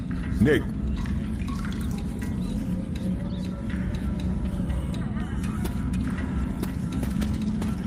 Nick.